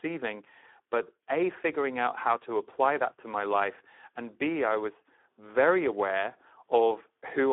receiving, but A, figuring out how to apply that to my life, and B, I was very aware of who